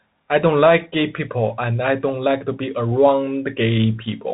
I don't like gay people and I don't like to be around gay people.